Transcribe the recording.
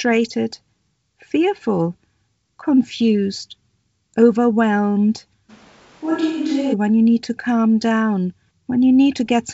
frustrated, fearful, confused, overwhelmed, what do you do when you need to calm down, when you need to get